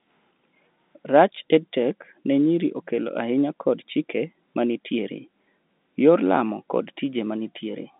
rach EdTech ne nyiri okelo ahinya kod chike manitiere, yor lamo kod tije manitiere